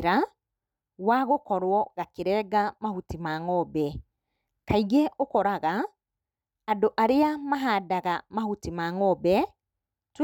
wĩra wa gũkorwo gakĩrenga mahuti ma ng'ombe. Kaingĩ ũkoraga arĩa mahandaga mahuti ma ng'ombe tuge